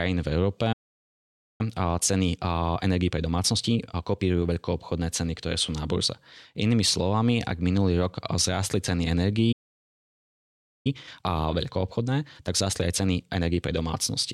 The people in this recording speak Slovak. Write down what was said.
krajín v Európe a ceny a energii pre domácnosti a kopírujú veľkoobchodné ceny, ktoré sú na burze. Inými slovami, ak minulý rok zrástli ceny energií a veľkoobchodné, tak zrástli aj ceny energii pre domácnosti.